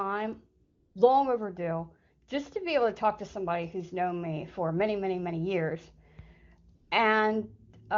time, long overdue. Just to be able to talk to somebody who's known me for many, many, many years, and